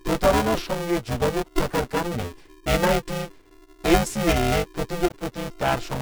প্রতারণার সঙ্গে যোগাযোগ থাকার কারণে এনআইটি এনসিএএ প্রতিযোগিতার প্রতি তার